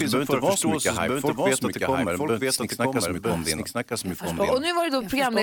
finns en förförståelse, så det behöver inte vara så mycket hype. Folk vet att det kommer, Det behöver inte snicksnacka så mycket ah. om det innan. Jag förstår.